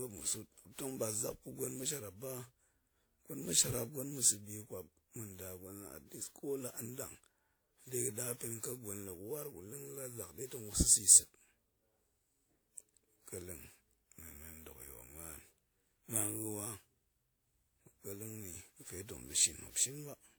ma̱suut, muop tong bas zak pa̱ gwen masharap bawa? Gwen ma̱sharap, gwen ma̱ sa̱ bi ma̱ndagwen ko atlease ko la andang, de ga̱ pen kek gwen, war gu leng de tong gu sa̱ sa̱i sek, ga̱ keleng na̱a̱n men dok yol muan, muan ga̱ga̱ wa muop keleng ni fe tong du shin muop shin ba,